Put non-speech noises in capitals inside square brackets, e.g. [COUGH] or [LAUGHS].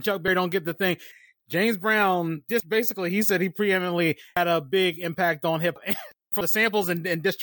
Chuck Berry don't get the thing, James Brown just basically he said he preeminently had a big impact on hip [LAUGHS] from the samples and, and diss